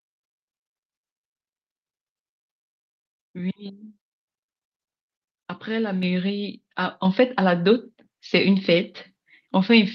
oui, après la mairie, à- en fait, à la dot, c'est une fête. On fait une